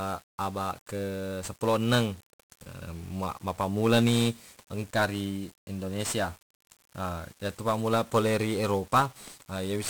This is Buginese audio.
abaq ke seppulo enneng ma- mappammulani engka ri indonesia. Ha yetu fammulang pole ri eropa ye